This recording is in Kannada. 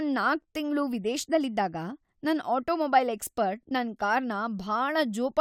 ೪ ತಿಂಗ್ಳು ವಿದೇಶ್ದಲ್ಲಿದ್ದಾಗ ನನ್ ಆಟೋಮೊಬೈಲ್ ಎಕ್ಸ್ಪರ್ಟ್ ನನ್ ಕಾರ್‌ನ ಭಾಳ